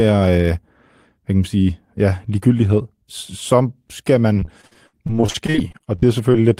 der, øh, hvad kan man sige, ja, ligegyldighed, så skal man måske, og det er selvfølgelig lidt,